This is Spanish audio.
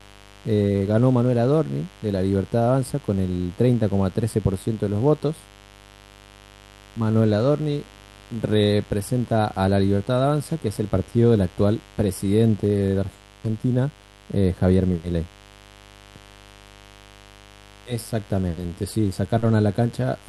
Eh, ganó Manuel Adorni de La Libertad Avanza con el 30,13% de los votos. Manuel Adorni representa a La Libertad Avanza, que es el partido del actual presidente de Argentina, eh, Javier Milei. Exactamente, sí, sacaron a la cancha